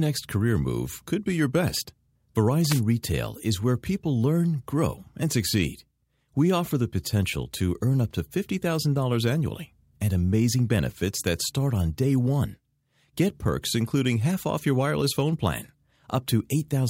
next career move could be your best. Verizon Retail is where people learn, grow, and succeed. We offer the potential to earn up to $50,000 annually and amazing benefits that start on day one. Get perks including half off your wireless phone plan, up to